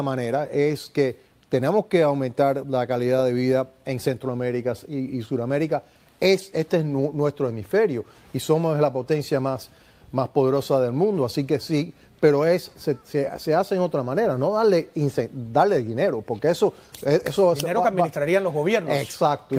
manera, es que tenemos que aumentar la calidad de vida en Centroamérica y, Suramérica. Sudamérica. Es, este es nuestro hemisferio y somos la potencia más, más poderosa del mundo. Así que sí, pero es, se, hace en otra manera, no darle, darle dinero, porque eso... E, eso dinero que administrarían los gobiernos. Exacto. y